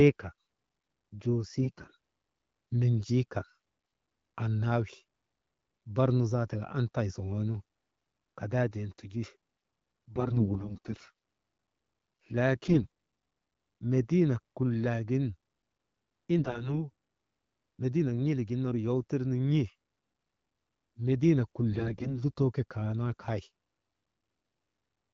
kan joosii kan, menjii kan annaa wi, barnu zaata antay zoŋoonu kadaadin tuji, barnu wuloŋ teri, laakin mediinak Kulagin indaanu medinak n̰ilik gin ner yow tirnu n̰e, mediinak kullagin lutoo ke kaanaa kay,